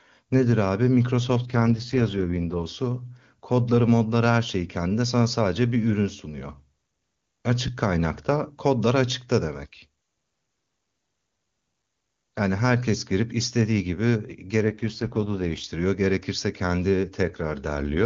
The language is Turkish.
Nedir abi? Microsoft kendisi yazıyor Windows'u. Kodları, modları her şeyi kendine Sana sadece bir ürün sunuyor. Açık kaynakta kodlar açıkta demek. Yani herkes girip istediği gibi gerekirse kodu değiştiriyor, gerekirse kendi tekrar derliyor